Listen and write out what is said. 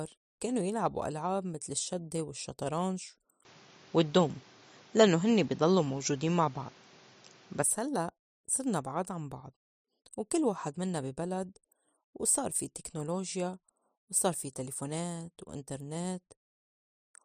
كانو يلعبو ألعاب متل الشدّة والشّطرنج والدّومو لأنّو هنّي بي ضلّو موجودين مع بعض، بس هلّأ صِرنا بعاد عن بعض وكِل واحد مِنّا بي بلد وصار في تكنولوجيا وصار في تليفونات وإنترنت